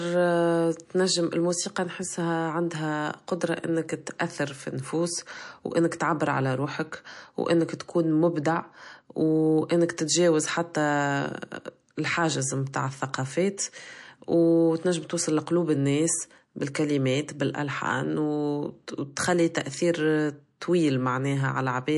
تنجم الموسيقى عندها قدرة انها تأثر فالنفوس و انك تعبر على روحك و انك تكون مبدع و انك تتجاوز حتى الحاجز متاع الثقافات و تنجم توصل لقلوب الناس بلكلمات بالاحان مع انو تخلي تأثير طويل معناها عل عباد